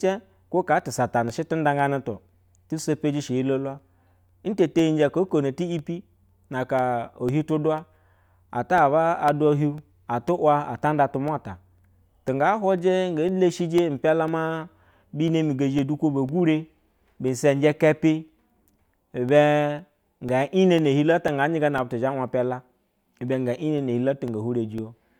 ceg ka haa tu satane tundagana sepeji shi hilu wa bte teyije ajana eti epi ata baba, ahua chin atu wa ata nda tamu ata tunga huje nge leshiji mpialami na bino ngezhe dulewo biseje kebi nge ine no ohilo ata ngaje inene chilo ata ge hure jiyo.